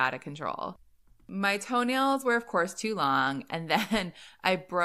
out of control. My toenails were of course too long and then I broke